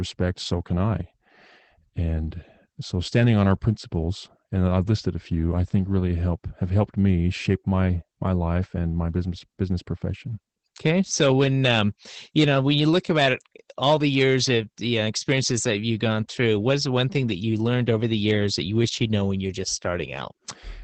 respect, so can I. And so, standing on our principles, and I've listed a few, I think really help have helped me shape my my life and my business business profession. Okay, so when um, you know when you look about it, all the years of the you uh, know, experiences that you've gone through, what is the one thing that you learned over the years that you wish you would know when you're just starting out?